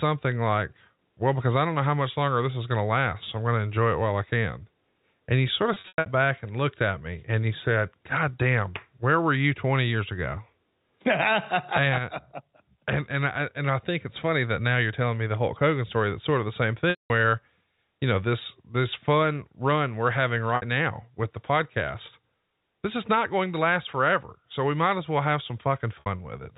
something like, well, because I don't know how much longer this is going to last. So I'm going to enjoy it while I can. And he sort of sat back and looked at me and he said, God damn, where were you 20 years ago? and, and, and I, and I think it's funny that now you're telling me the Hulk Hogan story. That's sort of the same thing where, you know, this, this fun run we're having right now with the podcast, this is not going to last forever. So we might as well have some fucking fun with it.